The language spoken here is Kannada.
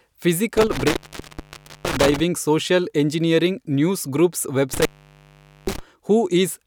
physical diving social engineering news groups web who is